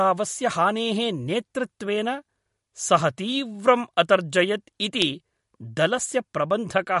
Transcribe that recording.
हानेः नेतृत्वेन सः तीव्रम् अतर्जयत् इति दलस्य प्रबन्धकः